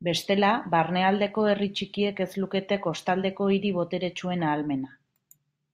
Bestela, barnealdeko herri txikiek ez lukete kostaldeko hiri boteretsuen ahalmena.